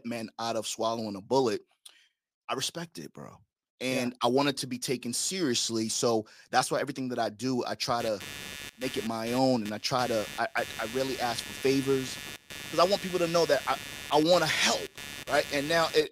men out of swallowing a bullet. I respect it, bro. And yeah. I want it to be taken seriously. So that's why everything that I do, I try to make it my own and I try to I I, I really ask for favors because I want people to know that I, I want to help, right? And now, it,